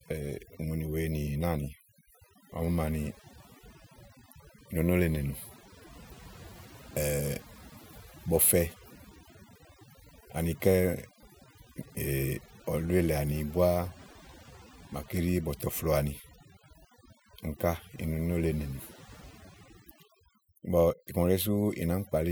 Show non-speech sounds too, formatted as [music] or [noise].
ùŋonì wèe nì náàniɔmi úmani i nonóle nènù [hesitation] bɔfɛ anikɛ́ [hesitation] ɔlú èle àni búáá màaké ɖi bɔtɔ floò àni, úni ká inonò le nénù ígbɔ iku maké sú ì nàáá mi kpàalí